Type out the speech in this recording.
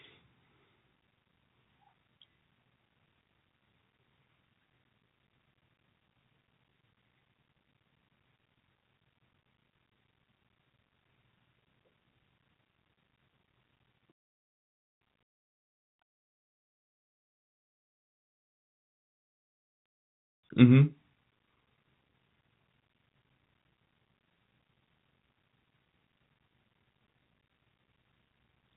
Mm-hmm.